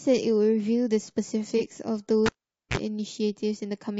said it would reveal the specifics of those initiatives in the coming